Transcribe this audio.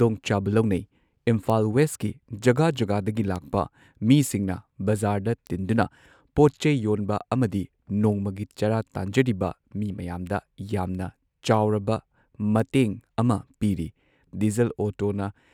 ꯈꯨꯗꯣꯡꯆꯥꯕ ꯂꯧꯅꯩ ꯏꯝꯐꯥꯜ ꯋꯦꯁꯀꯤ ꯖꯒꯥ ꯖꯒꯥꯗꯒꯤ ꯂꯥꯛꯄ ꯃꯤꯁꯤꯡꯅ ꯕꯖꯥꯔꯗ ꯇꯤꯟꯗꯨꯅ ꯄꯣꯠ ꯆꯩ ꯌꯣꯟꯕ ꯑꯃꯗꯤ ꯅꯣꯡꯃꯒꯤ ꯆꯔꯥ ꯇꯥꯟꯖꯔꯤꯕ ꯃꯤ ꯃꯌꯥꯝꯗ ꯌꯥꯝꯅ ꯆꯥꯎꯔꯕ ꯃꯇꯦꯡ ꯑꯃ ꯄꯤꯔꯤ ꯗꯤꯖꯜ ꯑꯣꯇꯣꯅ